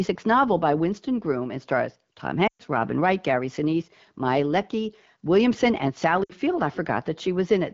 novel by Winston Groom and stars Tom Hanks, Robin Wright, Gary Sinise, Mykelti, Williamson, and Sally Field. I forgot that she was in it.